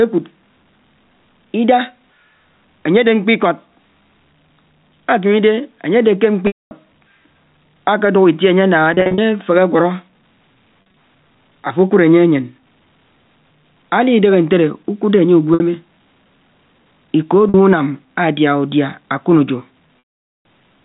anye ade ñkpikọd akémé ide ade ke mkpikod keduk itie anye anchade anye adehe aguo afọ kied anye añyéñ alidehe ñtele ukude anye uñwémé. Ikoh ade unám adia udiá akoñejo.